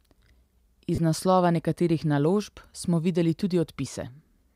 Iz naslova nekaterih naložb smo videli tudi odpise.